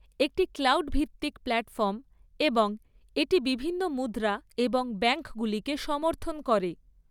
একটি ক্লাউড ভিত্তিক প্ল্যাটফর্ম এবং এটি বিভিন্ন মুদ্রা এবং ব্যাঙ্কগুলিকে সমর্থন করে।